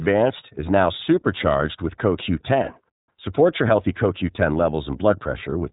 Advanced is now supercharged with CoQ10. Support your healthy CoQ10 levels and blood pressure with